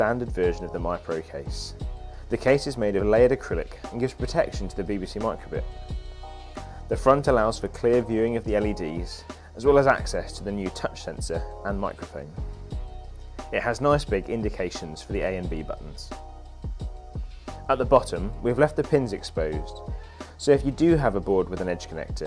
standard version of the Mi:Pro case. The case is made of layered acrylic and gives protection to the BBC microbit. The front allows for clear viewing of the LEDs, as well as access to the new touch sensor and microphone. It has nice big indications for the A and B buttons. At the bottom, we've left the pins exposed, so if you do have a board with an edge connector,